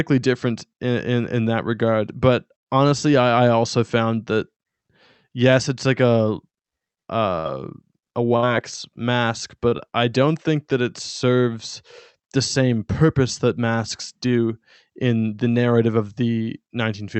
different in, in, in that regard. But honestly, I, I also found that yes, it's like a uh, a wax mask, but I don't think that it serves the same purpose that masks do in the narrative of the 1953